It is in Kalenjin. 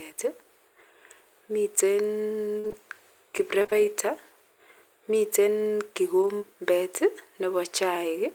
miten kibrebeita miten kikombet Nebo chaik